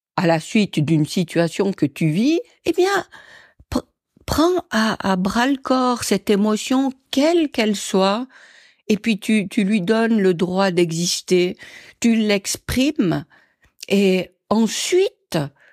à la suite d'une situation que tu vis, eh bien, prends à, bras le corps cette émotion, quelle qu'elle soit, et puis tu, tu lui donnes le droit d'exister, tu l'exprimes, et ensuite,